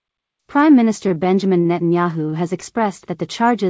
Prime Minister Benjamin Netanyahu has expressed that the charges